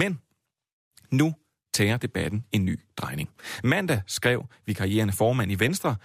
Men nu tager debatten en ny drejning. Mandag skrev vi karrierende formand i Venstre,